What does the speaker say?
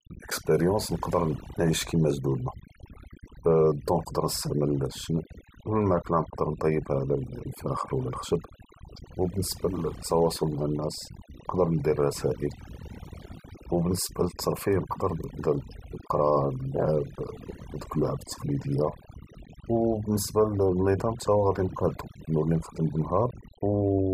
ליקספיריאנס נקדר נ נעיש כחמא ג’דודנא, אלדוו נקדר נסתעמל אלשמע, אלמאקלה נקדר נטיב עלא אלפאחר ולא אלכשב, ו באלניסבה לתואצול מעא אנאס, נקדר נדיר רשאאל, ו באלניסבה לתרפיה נקדר נדיר נקרא נל’אב, האדוק אלאע’אב אלתקלידיה, ו באלניסבה לנזאם תא הוא ראדי .נקאדו נולי נחת’דם בנהאר אאו